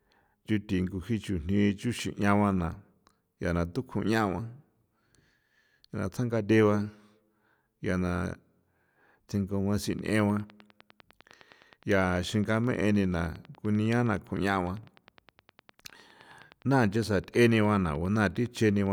yuu thi ngo jii chujni chuxinabana ncha na tu kuñaguan ja'a tsjanga teba ncha na thingo guasineguan ncha xinga mee ni na kunia na kuñagua, naa nche sate ni ba na thi cheniba